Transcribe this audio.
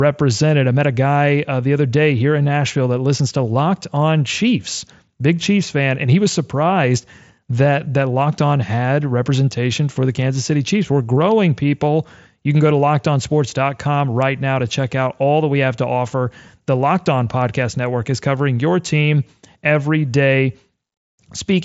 represented. I met a guy uh, the other day here in Nashville that listens to Locked On Chiefs, big Chiefs fan, and he was surprised that that Locked On had representation for the Kansas City Chiefs. We're growing people. You can go to lockedonsports.com right now to check out all that we have to offer. The Locked On Podcast Network is covering your team every day Speaking